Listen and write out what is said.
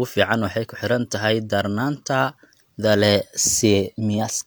fiican waxay ku xidhan tahay darnaanta thalassaemiaka.